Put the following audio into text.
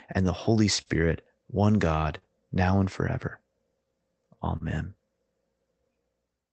and the Holy Spirit, one God, now and forever. Amen.